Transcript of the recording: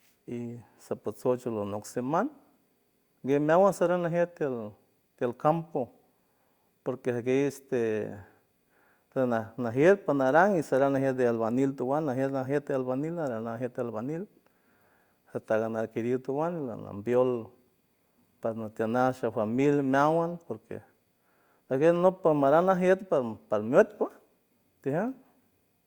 Y sapotsuets olanok seman gue meawan saran najñeck tiel tiel campo porque ajguey este na- najiet panaran y saran najiet de albañil tuan najier najiet albañil aran najiet albañil sata ganar kiriw tuan lanambiol tarnete meajts famil meawan porque aguey anok parmaran najiet pal- palmuet pue pijan